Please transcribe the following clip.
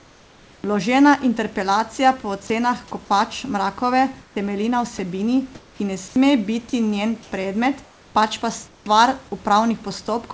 Vložena interpelacija po ocenah Kopač Mrakove temelji na vsebini, ki ne sme biti njen predmet, pač pa stvar upravnih postopkov